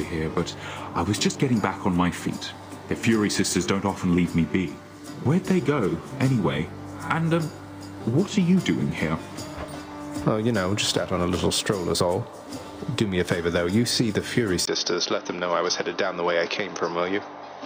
here, but I was just getting back on my feet. The Fury sisters don't often leave me be. Where'd they go, anyway? And um, what are you doing here? Oh, you know, just out on a little stroll is all. Do me a favor, though. You see the Fury sisters. Let them know I was headed down the way I came from, will you?